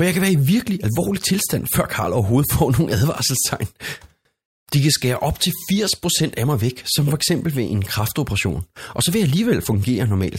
jeg kan være i virkelig alvorlig tilstand, før Karl overhovedet får nogle advarselstegn. De kan skære op til 80% af mig væk, som for eksempel ved en kraftoperation. Og så vil jeg alligevel fungere normalt.